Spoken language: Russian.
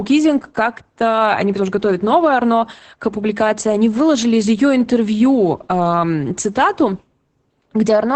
наукизинг как-то, они потому что готовят новое Арно к публикации, они выложили из ее интервью эм, цитату, где Арно